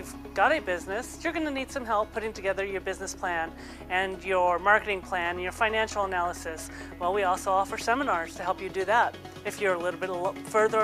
you've got a business, you're going to need some help putting together your business plan and your marketing plan and your financial analysis. Well, we also offer seminars to help you do that. If you're a little bit further